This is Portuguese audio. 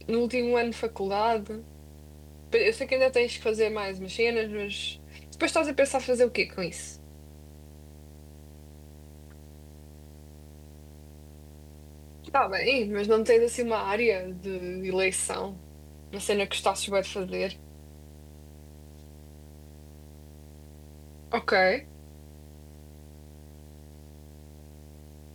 no último ano de faculdade, eu sei que ainda tens que fazer mais umas cenas, mas depois estás a pensar fazer o quê com isso? Está bem, mas não tens assim uma área de eleição, uma cena que gostasses bem de fazer. Ok.